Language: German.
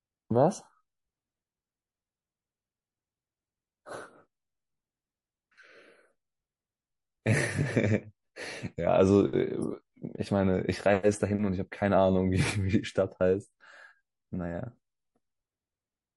Was? Ja, also äh, ich meine, ich reise dahin und ich habe keine Ahnung, wie, wie die Stadt heißt. Naja.